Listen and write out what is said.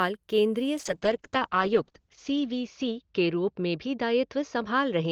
केंद्रीय सतर्कता आयुक्त, सी वी सी, के रूप में भी दायित्व संभाल रहे